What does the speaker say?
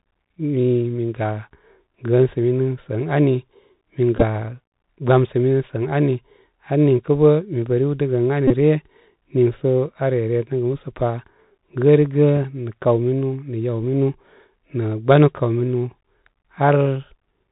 Mi min ga gəəsə minə sə ən ani min ga gbamsə minə sə ən ani har niŋkə bə riwdəgə ən aniryə sə aare resəgə musəpa gərigə nə kaw mime nə yaw minu nə gbanu kaw minu, har